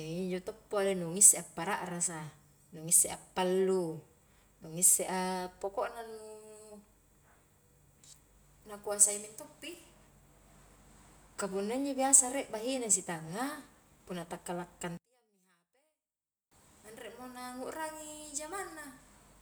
injo tokpole nu ngissea para'rasa, nu ngisse a pallu, nu ngissea pokokna nu na kuasai mintoppi, ka punna injo biasa rie bahine sitanga, punna takkala kantiangmi hp, anremo na ngurangi jamangna.